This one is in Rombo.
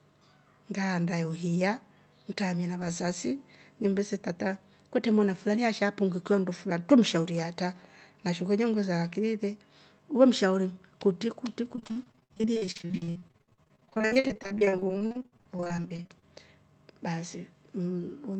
ngaandae ubiya ngivese tata kwetre mwanafulani alungukiwa na nndo twre mshauri atraa ngashe kolya lakini le we mshauri kutri kurti ili eeshivie kotrea atre tabia nguumu uambe baasi